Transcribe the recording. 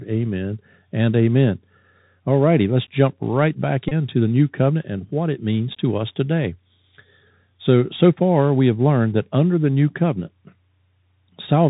Amen and amen. All righty, let's jump right back into the new covenant and what it means to us today. So, so far we have learned that under the new covenant,